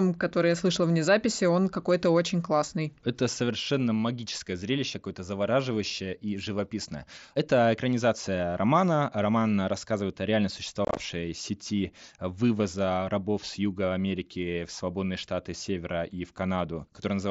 которые я слышала вне записи, он какой-то очень классный. Это совершенно магическое зрелище, какое-то завораживающее и живописное. Это экранизация романа. Роман рассказывает о реально существовавшем существовавшей сети вывоза рабов с юга Америки в свободные штаты севера и в Канаду, которая называлась